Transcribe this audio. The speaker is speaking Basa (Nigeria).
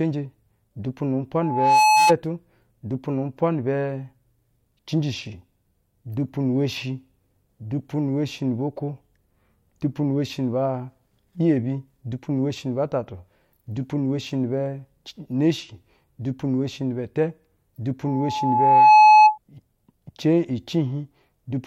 dupu-nu-umpwa-ni-bɛ, dupu-nu-umpwa-ni-bɛ-tɛndɛtu, dupu-nu-umpwa-ni-bɛ-cinjishi dupu-nu-woshi. Dupu-nu-woshi-nu-boo-ko, dupu-ba-utatu, dupu-nu-woshi-ni-bɛ-ci-neshi dupu-nu-woshi-ni-bɛ-tɛ, dupu-nu-woshi-ni-bɛ-ce, icihiŋ,